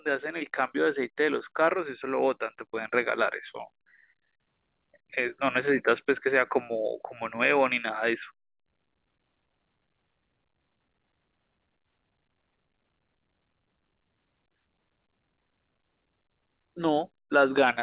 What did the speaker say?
hacen el cambio de aceite de los carros, eso lo botan, te pueden regalar eso. Eh, no necesitas pues que sea como, como nuevo ni nada de eso. No, las ganas.